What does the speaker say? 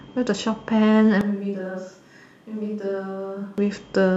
wear the short pant maybe the maybe the with the